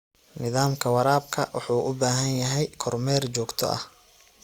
Nidaamka waraabka wuxuu u baahan yahay kormeer joogto ah.